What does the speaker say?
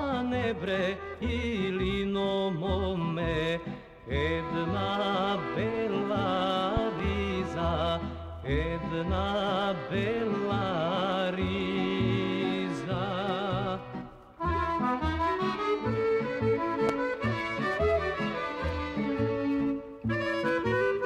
bre ili no mome Jedna bela riza E jedna bela risa.